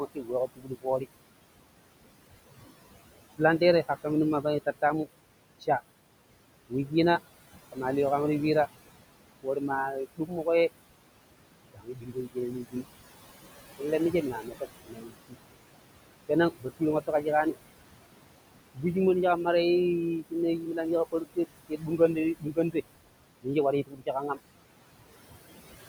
ti piɗi foori, milam tere ƙaƙƙemu nog ma tattamusha we chiina ƙe ma liƙo ti piraa forii ma ɗummuƙo yei ndang ɗinƙon chinaa nog shinu, ƙu shirammisshe minu a mettom minun wa shigƙim, peneg Baturen wattu ƙa shiƙaani wucimmo shiiƙamma taii shinnaii ƙa shi farkoi shi ta ɗunƙan ɗunƙandoi minje wari shi ti piɗisshiƙan aam,